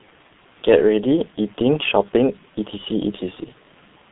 get ready eating shopping E T C E T C